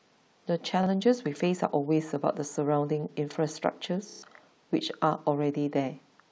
the challenges we face are always about the surrounding infrastructures which are already there